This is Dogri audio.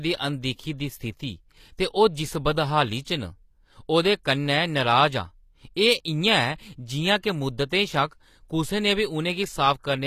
दी अनदिक्खी दी स्थिति ते ओह् जिस बदहाली च न, ओह्दे कन्नै नराज आं। एह् इʼयां ऐ जिʼयां के मुद्दतें शा कुसै ने बी उʼनें गी साफ करने